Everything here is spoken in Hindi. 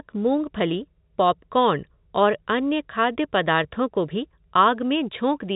मूंगफली, पॉपकॉर्न और अन्य खाद्य पदार्थों को भी आग में झोंक